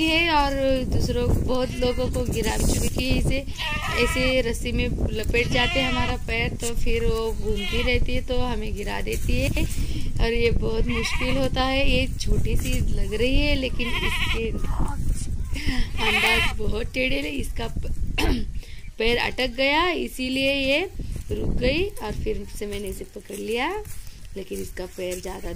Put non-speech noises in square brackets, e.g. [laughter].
है और दूसरों बहुत लोगों को गिरा भी चुकी है इसे ऐसे रस्सी में लपेट जाते हैं हमारा पैर तो फिर वो घूमती रहती है तो हमें गिरा देती है और ये बहुत मुश्किल होता है ये छोटी सी लग रही है लेकिन इसके अंदाज बहुत टेढ़े इसका [clears throat] पैर अटक गया इसीलिए ये रुक गई और फिर से मैंने इसे पकड़ लिया लेकिन इसका पैर ज़्यादा